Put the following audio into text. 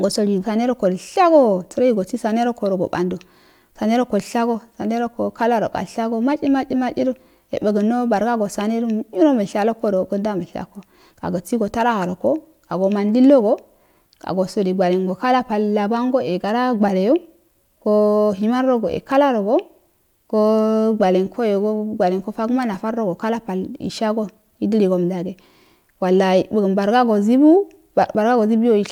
goboli sane volkolshago sarogi go si sane roko go mando sanerokoshago sane roko kalonokal shago matehi matehi matchida yebagano bawago so sane do riyiro melshalo kodis gando mugkha ka sobigo torah aroko ka so mand ilogo kasa sidu kalapal laboargo e gara gwala nyo go hi marogo he kala roo go gwalenko yo go gwalenkoye e kagarma kalarogo natarogo kala pal eshago maidili gomdado woulda yebu do baraga go zibu ba boraga go zibu ba boraga go zibuyo